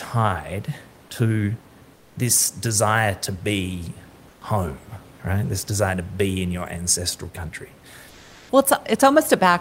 tied to this desire to be home right? This desire to be in your ancestral country. Well, it's, it's almost a backward